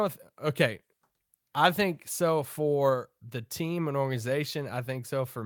don't. Th- okay, I think so for the team and organization. I think so for